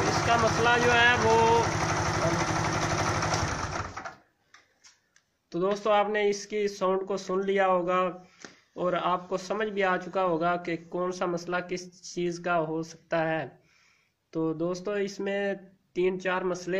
اس کا مسئلہ جو ہے وہ تو دوستو آپ نے اس کی ساؤنڈ کو سن لیا ہوگا اور آپ کو سمجھ بھی آ چکا ہوگا کہ کون سا مسئلہ کس چیز کا ہو سکتا ہے تو دوستو اس میں تین چار مسئلے